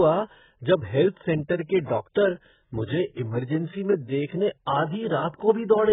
हुआ जब health centre के डॉक्टर मुझे इमरजेंसी में देखने आधी रात को भी दौड़े